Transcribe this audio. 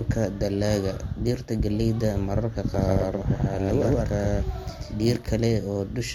dalagga. Dhirta galeyda mararka qaar waxaa lagu arkaa dhir kale oo dusha